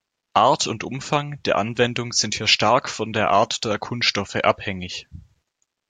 Art und Umfang der Anwendung sind hier stark von der Art der Kunststoffe abhängig.